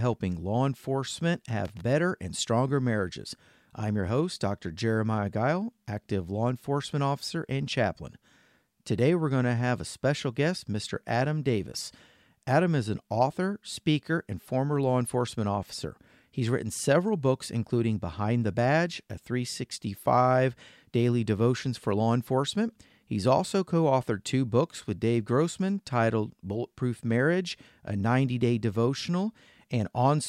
helping law enforcement have better and stronger marriages. I'm your host, Dr. Jeremiah Guile, active law enforcement officer and chaplain. Today we're going to have a special guest, Mr. Adam Davis. Adam is an author, speaker, and former law enforcement officer. He's written several books, including Behind the Badge, a 365 daily devotions for law enforcement He's also co authored two books with Dave Grossman titled Bulletproof Marriage, a 90 day devotional, and On